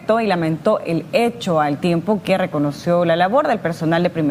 y lamentó el hecho al tiempo que reconoció la labor del personal de primera